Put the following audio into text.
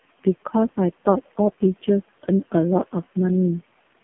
because I thought all teachers earned A lot of money